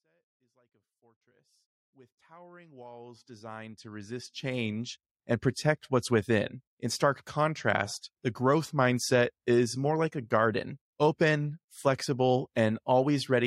is like a fortress with towering walls designed to resist change and protect what's within. In stark contrast, the growth mindset is more like a garden, open, flexible, and always ready